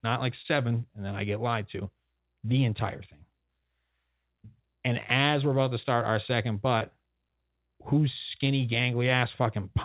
not like seven. And then I get lied to the entire thing. And as we're about to start our second butt, whose skinny, gangly ass fucking